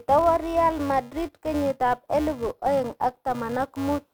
Kitowo Real Madrid kenyitab elebu oeng ak taman ak muut